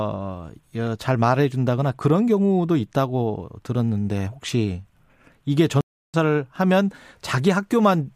잘 말해준다거나 그런 경우도 있다고 들었는데 혹시 이게 전수조사를 하면 자기 학교만